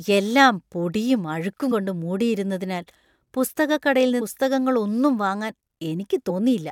എല്ലാം പൊടിയും അഴുക്കും കൊണ്ട് മൂടിയിരുന്നതിനാൽ പുസ്തകക്കടയിൽ പുസ്തകങ്ങളൊന്നും വാങ്ങാൻ എനിക്ക് തോന്നിയില്ല.